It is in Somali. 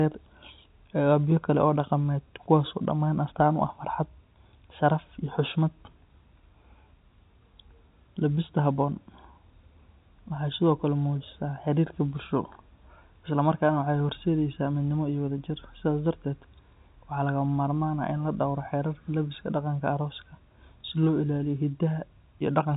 kuwaas oo astaan u ah farxad, waxeey mujisaa xariirka bulsho, si loo ilaaliyo hidaha iyo daqanka